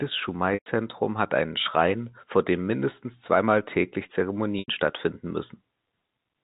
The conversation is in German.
Shumei-Zentrum hat einen Schrein, vor dem mindestens zweimal täglich Zeremonien stattfinden müssen.